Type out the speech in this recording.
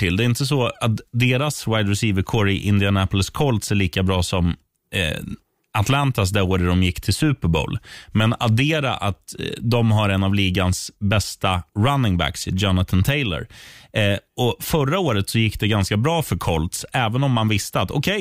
till. Det är inte så att deras wide receiver-core i Indianapolis Colts är lika bra som eh, Atlantas det året de gick till Super Bowl. Men addera att eh, de har en av ligans bästa running backs, Jonathan Taylor. Eh, och Förra året så gick det ganska bra för Colts, även om man visste att okej,